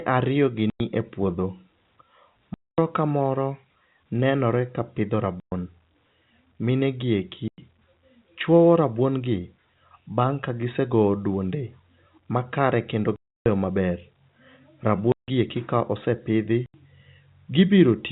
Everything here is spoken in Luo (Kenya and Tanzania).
ariyogi nie puodho, kamoro nenore kapidho rabuon. Mine gieki chuoyo rabuongi bang' ka gisegoyo duonde makare kendo maber. Rabuon gieki kaosepidhi gibiro